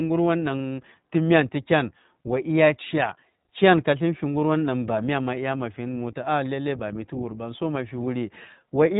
ngərwo ɗaŋ tə myan tə kyan wo dya ca:, kyan ka slən fi ngərwon ɗaŋ ba myan ma ɗya ma fi vəŋ, mə wul tu ah, lalle ba mi tə wurɓaŋ, wo